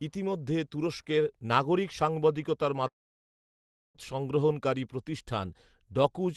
ইতিমধ্যে তুরস্কের নাগরিক সাংবাদিকতার সংগ্রহণকারী প্রতিষ্ঠান ডকুজ